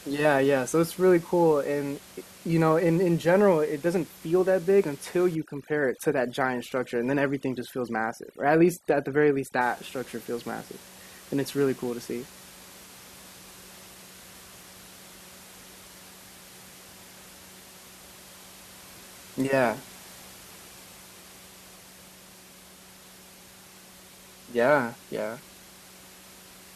yeah, yeah. So it's really cool. And you know, in in general, it doesn't feel that big until you compare it to that giant structure, and then everything just feels massive. Or at least at the very least, that structure feels massive, and it's really cool to see. Yeah, yeah, yeah.